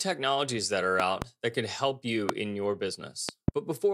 technologies that are out that could help you in your business. But before